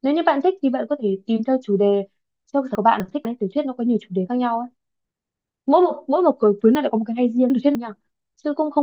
nếu như bạn thích thì bạn có thể tìm theo chủ đề theo sở thích của bạn ấy tiểu thuyết nó có nhiều chủ đề khác nhau ấy mỗi một mỗi một cuốn cuốn tiểu thuyết nó lại có một cái hay riêng nha chứ cũng không